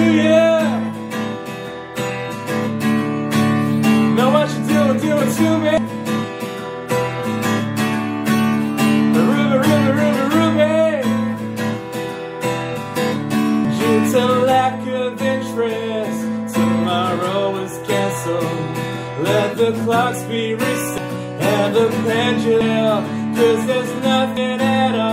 It's a lack of interest. Tomorrow is canceled. Let the clocks be reset and the pendulums hail. Cause there's nothing at all.